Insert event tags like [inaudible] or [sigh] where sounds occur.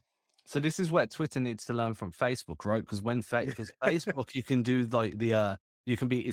So this is where Twitter needs to learn from Facebook, right? Because when fa- [laughs] Facebook, you can do like the uh, you can be is